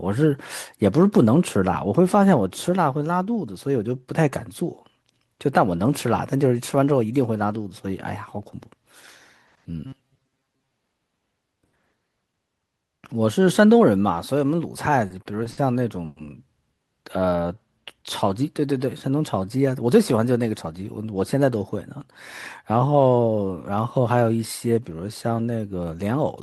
我是也不是不能吃辣，我会发现我吃辣会拉肚子，所以我就不太敢做。就但我能吃辣，但就是吃完之后一定会拉肚子，所以哎呀，好恐怖。我是山东人嘛，所以我们鲁菜，比如像那种呃炒鸡，对对对，山东炒鸡啊，我最喜欢就那个炒鸡，我我现在都会呢。然后，然后还有一些，比如像那个莲藕